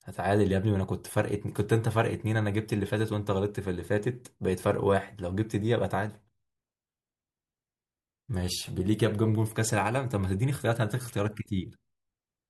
هتعادل يا ابني وانا كنت فرق اتنين كنت انت فرق اتنين انا جبت اللي فاتت وانت غلطت في اللي فاتت بقيت فرق واحد لو جبت دي يبقى تعادل ماشي بليه جاب جون جون في كاس العالم طب ما تديني اختيارات انا هديك اختيارات كتير